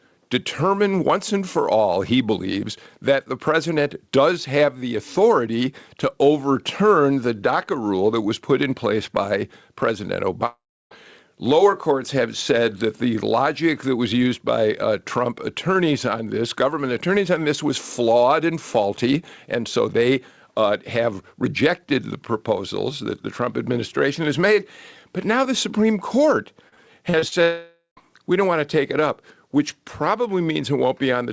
determine once and for all, he believes, that the president does have the authority to overturn the DACA rule that was put in place by President Obama. Lower courts have said that the logic that was used by uh, Trump attorneys on this, government attorneys on this, was flawed and faulty, and so they uh, have rejected the proposals that the Trump administration has made. But now the Supreme Court has said, we don't want to take it up, which probably means it won't be on the